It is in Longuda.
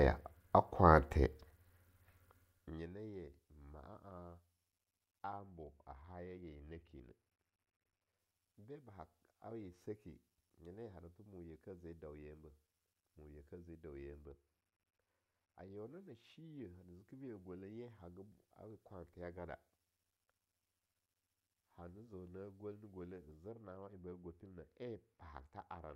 a kwanthe, nyena yen ma'a an anbo a haya ye naki be ba ha ayeseki nyena ye hana tho bo mo yekehze dan yenbeh, mo yekeh zedau yenbeh, a yeo na ne shiye hana zikeh be gweleh ye haga a kwanthe ya gada hane ze na gwel na gweleh zer nawa en ba gwetulne en pahatha ara